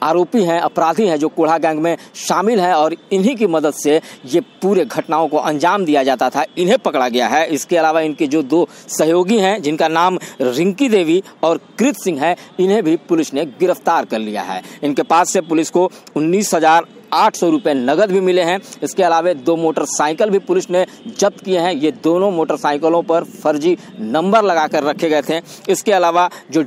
आरोपी हैं अपराधी हैं जो कोढ़ा गैंग में शामिल हैं और इन्हीं की मदद से ये पूरे घटनाओं को अंजाम दिया जाता था इन्हें पकड़ा गया है इसके अलावा इनके जो दो सहयोगी हैं जिनका नाम रिंकी देवी और कृत सिंह है इन्हें भी पुलिस ने गिरफ्तार कर लिया है इनके पास से पुलिस को उन्नीस हज़ार आठ सौ रुपये नगद भी मिले हैं इसके अलावा दो मोटरसाइकिल भी पुलिस ने जब्त किए हैं ये दोनों मोटरसाइकिलों पर फर्जी नंबर लगा कर रखे गए थे इसके अलावा जो